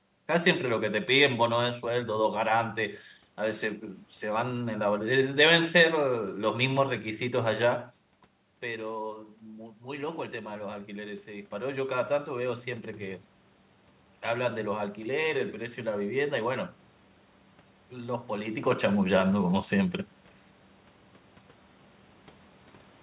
casi siempre lo que te piden, bono de sueldo, dos garantes, a veces se van en la... Deben ser los mismos requisitos allá, pero muy, muy loco el tema de los alquileres, se disparó. Yo cada tanto veo siempre que hablan de los alquileres, el precio de la vivienda y bueno, los políticos chamullando, como siempre.